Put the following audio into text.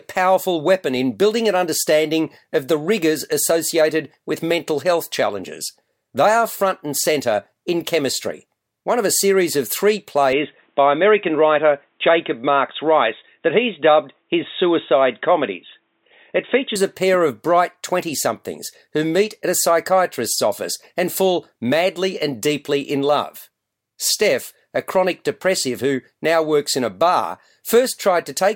powerful weapon in building an understanding of the rigours associated with mental health challenges. They are front and centre in Chemistry, one of a series of three plays by American writer Jacob Marx Rice that he's dubbed his suicide comedies. It features a pair of bright 20 somethings who meet at a psychiatrist's office and fall madly and deeply in love. Steph, a chronic depressive who now works in a bar, first tried to take